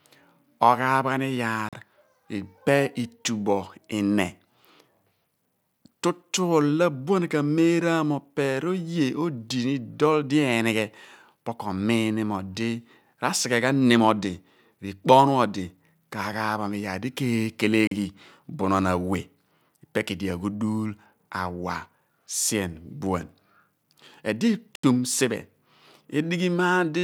oghaaph ghan iyaar ipe i/tu bo ihne tutu olo abuan k'ameeraam mo opeer oye odini dol di enighe po ko umiin ni mo odi ra/sighe ghan nem odi r'ikpo onnu odi kaghaaphom iyaar di k'eeceleghi bunon awe ipe ku edi aghuduul r'awa sien buan edi etum siphe, edighi maar di